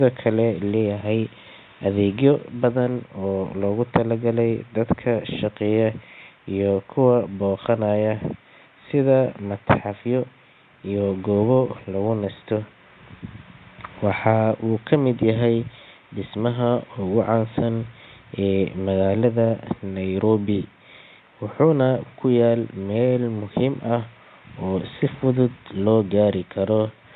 kale leeyahay adeegyo badan oo loogu talagalay dadka shaqeeya iyo kuwa booqanaya, sida matxafyo iyo goobo lagu nasto. Waxa uu ka mid yahay dhismayaasha ugu caansan ee magaalada Nairobi, wuxuuna ku yaal meel muhiim ah oo si fudud loo gaari karo,